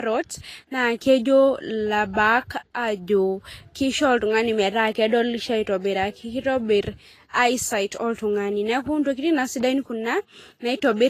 carrot naa kejo, ilaasak aajo kisho oltungani metaa kedolisho aitobiraki kitobir oltungani, neeku ntokitin naa sidan Kuna naotobir